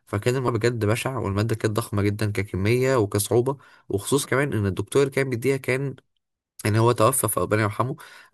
فكان الموضوع بجد بشع والمادة كانت ضخمة جدا ككمية وكصعوبة وخصوصا كمان إن الدكتور اللي كان بيديها كان يعني هو توفى فربنا يرحمه